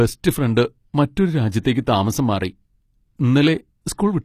best friend മറ്റൊരു രാജ്യത്തേക്ക് താമസം മാറി, ഇന്നലെ സ്കൂൾ